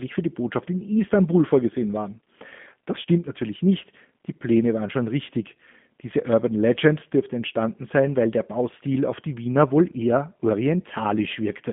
für die Botschaft in Istanbul vorgesehen waren. Das stimmt natürlich nicht, die Pläne waren schon richtig. Diese Urban Legend dürfte entstanden sein, weil der Baustil auf die Wiener wohl eher orientalisch wirkte.